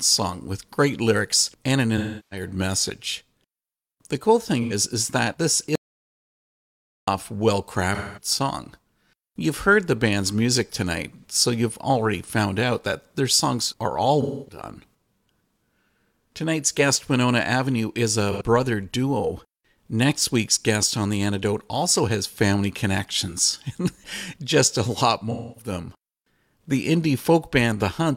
song with great lyrics and an message. The cool thing is is that this one-off well-crafted song. You've heard the band's music tonight, so you've already found out that their songs are all done. Tonight's guest Winona Avenue is a brother duo. Next week's guest on The Antidote also has family connections, just a lot more them the indie folk band The Hunts